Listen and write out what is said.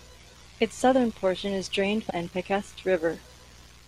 Its southern portion is drained and Pequest River.